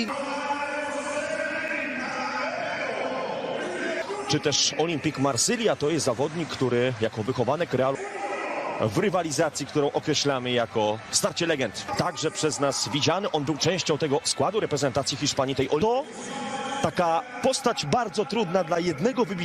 czy też Olimpik Marsylia. To jest zawodnik, który jako wychowanek Realu w rywalizacji, którą określamy jako starcie legend. Także przez nas widziany, on był częścią tego składu reprezentacji Hiszpanii tej To taka postać bardzo trudna dla jednego